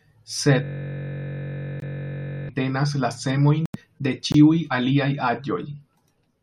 Sed entenas la semojn de ĉiuj aliaj aĵoj.